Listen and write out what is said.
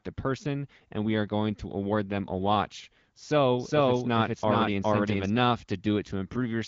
a person, and we are going to award them a watch. So, if it's not already incentive enough to do it to improve